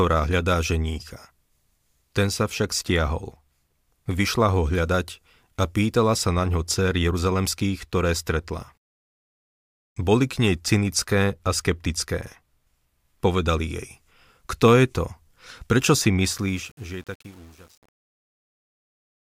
ktorá hľadá ženícha. Ten sa však stiahol. Vyšla ho hľadať a pýtala sa na ňo dcer jeruzalemských, ktoré stretla. Boli k nej cynické a skeptické. Povedali jej, kto je to? Prečo si myslíš, že je taký úžasný? Zabudni na